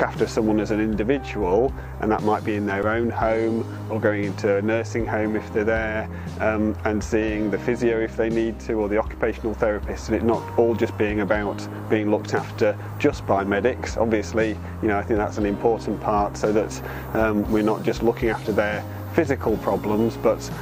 after someone as an individual and that might be in their own home or going into a nursing home if they're there um, and seeing the physio if they need to or the occupational therapist and it not all just being about being looked after just by medics obviously you know I think that's an important part so that um, we're not just looking after their physical problems, but